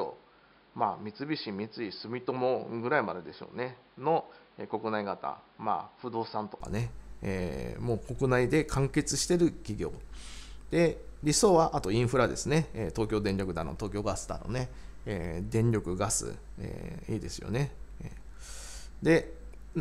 業、まあ、三菱、三井、住友ぐらいまででしょうね、の国内型、まあ、不動産とかね、えー、もう国内で完結してる企業。で、理想はあとインフラですね、え東京電力だの、東京ガスだのね、えー、電力、ガス、えー、いいですよね。で、